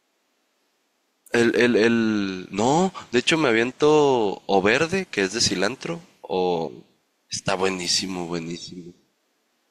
El, el, el, no, de hecho me aviento o verde, que es de cilantro, o está buenísimo, buenísimo.